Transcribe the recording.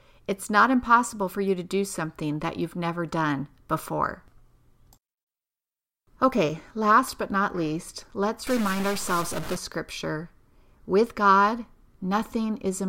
It's not impossible for you to do something that you've never done before. Okay, last but not least, let's remind ourselves of the scripture with God, nothing is